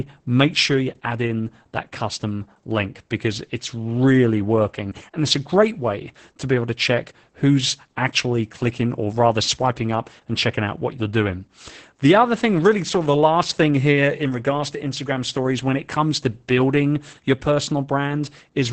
make sure you add in that custom link because it's really working. And it's a great way to be able to check who's actually clicking or rather swiping up and checking out what you're doing. The other thing, really, sort of the last thing here in regards to Instagram stories when it comes to building your personal brand is